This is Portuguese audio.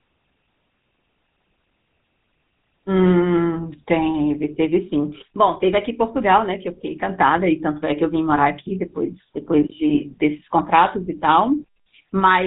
Hum, teve, teve sim. Bom, teve aqui em Portugal, né, que eu fiquei encantada, e tanto é que eu vim morar aqui depois, depois de, desses contratos e tal. Mas